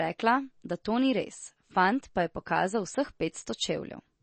rekla, da to ni res, fant pa je pokazal vseh petsto čevljev.